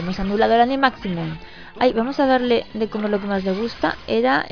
hemos anulado el maximum Ay, vamos a darle de comer lo que más le gusta. Era